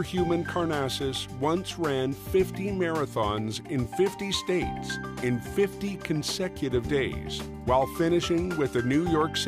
Karnazes once ran 50 marathons in 50 states in 50 consecutive days, while finishing with the New York